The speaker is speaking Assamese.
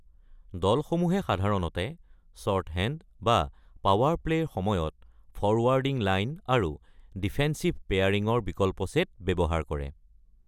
দলসমূহে সাধাৰণতে শ্বৰ্টহেণ্ড বা পাৱাৰ প্লে'ৰ সময়ত ফৰৱাৰ্ডিং লাইন আৰু ডিফেন্সিভ পেয়াৰিঙৰ বিকল্প ছেট ব্যৱহাৰ কৰে।